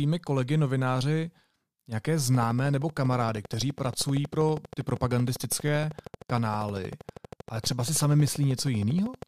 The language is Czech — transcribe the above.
kolegy novináři nějaké známé nebo kamarády, kteří pracují pro ty propagandistické kanály, ale třeba si sami myslí něco jiného?